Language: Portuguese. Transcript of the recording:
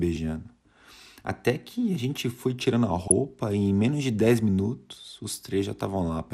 beijando. Até que a gente foi tirando a roupa e em menos de dez minutos os três já estavam lá